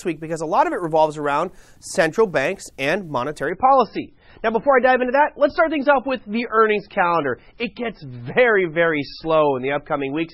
week because a lot of it revolves around central banks and monetary policy. Now, before I dive into that, let's start things off with the earnings calendar. It gets very, very slow in the upcoming weeks,